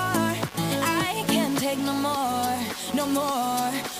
no more, no more,